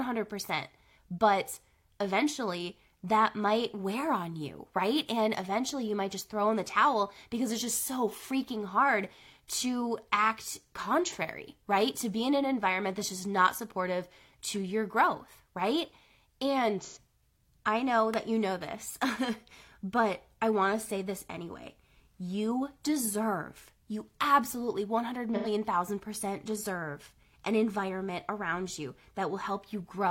100%. But eventually, that might wear on you, right? And eventually, you might just throw in the towel because it's just so freaking hard to act contrary, right? To be in an environment that's just not supportive to your growth, right? And I know that you know this, but I want to say this anyway. You deserve, you absolutely 100 million thousand percent deserve an environment around you that will help you grow